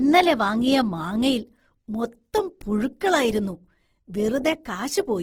ഇന്നലെ വാങ്ങിയ മാങ്ങയില്‍ മൊത്തം പുഴുക്കളായിരുന്നു, വെറുതെ കാശ് പോയി.